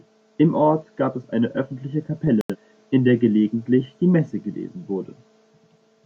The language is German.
Im Ort gab es eine öffentliche Kapelle, in der gelegentliche die Messe gelesen wurde.